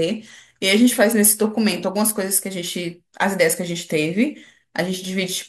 E aí a gente faz nesse documento algumas coisas que a gente, as ideias que a gente teve, a gente divide tipo